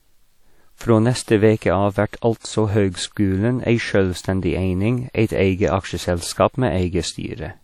Frå neste veke av vert altså høgskulen ei sjølvstendig eining, eit eige aksjeselskap med eige styre.